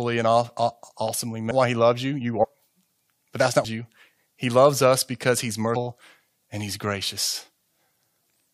and awesomely made. why he loves you. You but that's not you. He loves us because he's merciful and he's gracious.